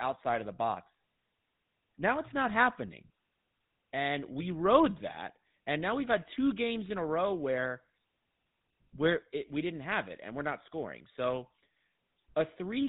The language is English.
outside of the box. Now it's not happening. And we rode that. And now we've had two games in a row where where it, we didn't have it and we're not scoring. So a three